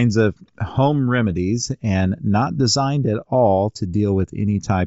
of home remedies and not designed at all to deal with any type